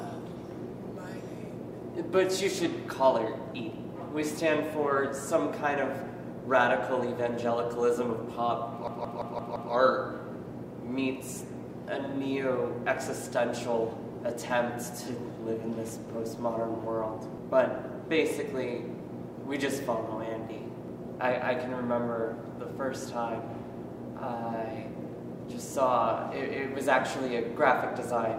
Well, my name... But you should call her Edie. We stand for some kind of radical evangelicalism of pop art meets a neo-existential attempt to live in this postmodern world. But basically, we just follow Andy. I, I can remember the first time I just saw, it, it was actually a graphic design